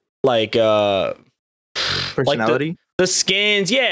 like uh personality. Like the, the skins, yeah,